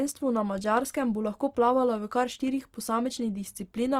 prvenstvu na Madžarskem bo lahko plavala v kar štirih posamičnih disciplinah